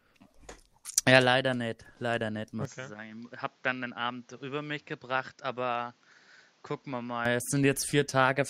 Ja, leider nicht. Leider nicht, muss okay. ich sagen. Ich hab dann den Abend über mich gebracht, aber gucken wir mal. Es sind jetzt vier Tage